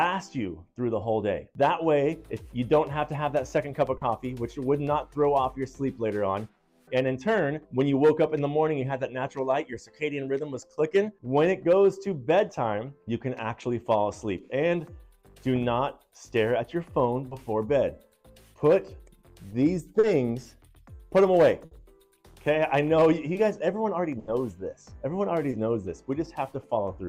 last you through the whole day. That way, if you don't have to have that second cup of coffee, which would not throw off your sleep later on, and in turn, when you woke up in the morning, you had that natural light, your circadian rhythm was clicking. When it goes to bedtime, you can actually fall asleep. And do not stare at your phone before bed. Put these things Put them away. Okay, I know you guys, everyone already knows this. Everyone already knows this. We just have to follow through.